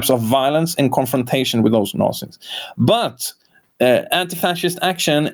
of violence in confrontation with those Nazis. But uh, anti fascist action